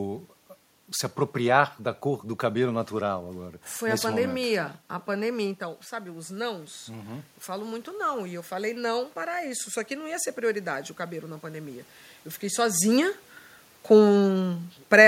se apropriar da cor do cabelo natural agora? Foi a pandemia. Momento. A pandemia. Então, sabe, os nãos? Uhum. Eu falo muito não. E eu falei não para isso. Só que não ia ser prioridade o cabelo na pandemia. Eu fiquei sozinha com um